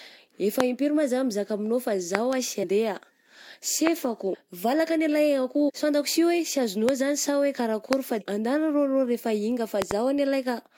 Efa impiry ma zah mizaka aminao fa zah hoa sy handeha, sy hefako, valaka agne lahy iaho ko sy fantako sy hoe sy azonao zany sa hoe karakory fa andagna rô rô rehefa ihinga fa izaho agne lahy